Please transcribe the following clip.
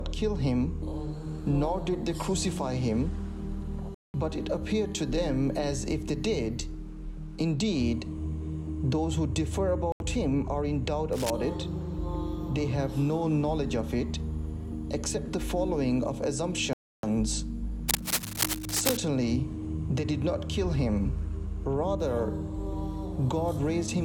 kill him, nor did they crucify him, but it appeared to them as if they did. Indeed, those who differ about him are in doubt about it. They have no knowledge of it, except the following of assumptions. Certainly, they did not kill him. Rather, God raised him